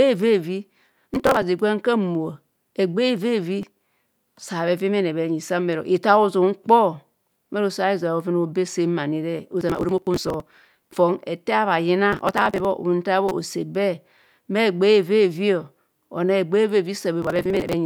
be onang egbeevi sa bhebhoa bhenyi